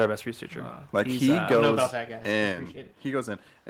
our best researcher. Uh, like he uh, goes in. He goes in,